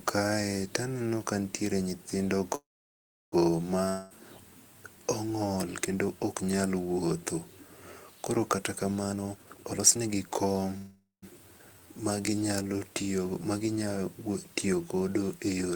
kae taneno ka nitiere nyithindo go ma ong'ol kendo ok nyal wuotho. Koro kata kamano olosnegi kom maginyalo tiyogodo e yore